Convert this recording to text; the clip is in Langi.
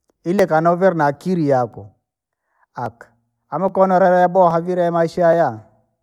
ile kanauvera na akili yako, aka anokonelela yaboha vile maisha haya,